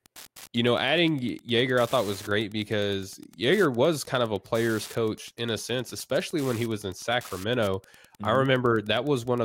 you know, adding Joerger I thought was great because Joerger was kind of a player's coach in a sense, especially when he was in Sacramento. Mm-hmm. I remember that was one of